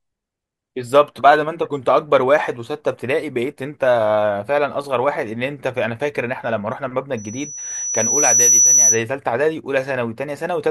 بالظبط بعد ما انت كنت اكبر واحد وستة ابتدائي بقيت انت فعلا اصغر واحد ان انت في انا فاكر ان احنا لما رحنا المبنى الجديد كان اولى اعدادي تانية اعدادي تالتة اعدادي اولى ثانوي تانية ثانوي